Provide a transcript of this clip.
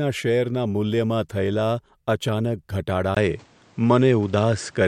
શેરના મૂલ્યમાં થયેલા અચાનક ઘટાડાએ મને ઉદાસ